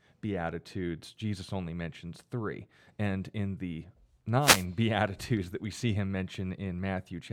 Beatitudes. Jesus only mentions three. And in the nine Beatitudes that we see him mention in Matthew